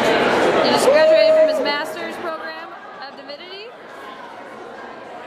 He just graduated from his master's program of divinity.